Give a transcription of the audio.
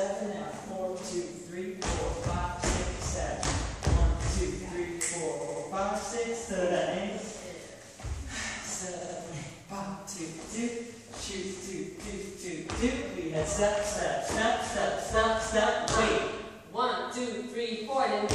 seven. Now four, two, three, four, five, six, seven. One, two, three, four, five, six. To that angle. Seven, eight, five, two, two. Shoot, two, two, two, two. We had step, step, step, step, step, step. Wait. One, two, three, four. Then